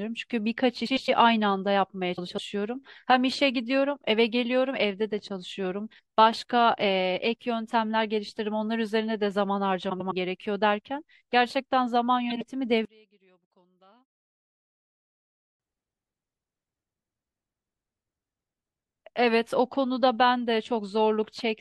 Çünkü birkaç işi aynı anda yapmaya çalışıyorum. Hem işe gidiyorum, eve geliyorum, evde de çalışıyorum. Başka eee, ek yöntemler geliştirip onlar üzerine de zaman harcamam gerekiyor derken gerçekten zaman yönetimi devreye giriyor bu konuda. Evet, o konuda ben de çok zorluk çektim.